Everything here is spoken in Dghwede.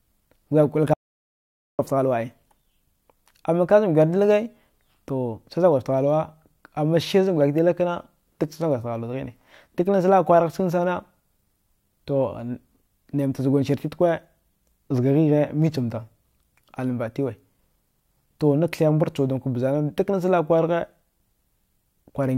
dada kwiilkagh gwadjgaft ghalwa ai, amma kaghzan guyardi lagai to chacham gwadjgaft ghalwa amma sirzan guyakdi lagkna dak chacham gwadjgaft ghalwa dghine dak nachla karagh chkansana to nai mta zgunsir titkwa zga ghighe michamda ana mbatiwe to nakthaigh barchchwudankwa bzanana dak nachla kargha kwaran